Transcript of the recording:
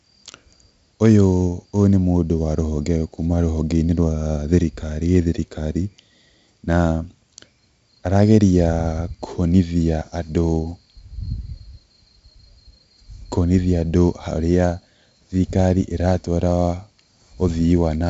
Ũyũ nĩ mũndũ kuma rũhonge rwa gĩthirikari na arageria kwonithia andũ, kwonithia andũ harĩa thirikari ĩratwara ũthii wa na